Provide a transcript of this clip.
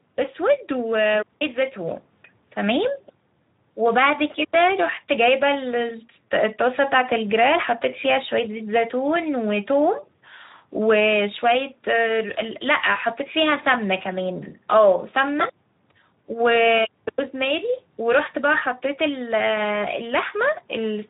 اسود وزيت زيتون تمام وبعد كده رحت جايبة ال- الطاسة بتاعة الجريل حطيت فيها شوية زيت زيتون وتوم وشوية آه، لا حطيت فيها سمنة كمان اه سمنة وروزماري ورحت بقى حطيت ال- آه، اللحمة الستيك